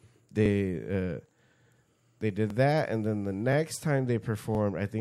they uh, they did that, and then the next time they performed, I think